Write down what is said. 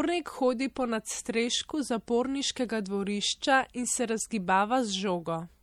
hodi po nadstrešku zaporniškega dvorišča in se razgibava z žogo.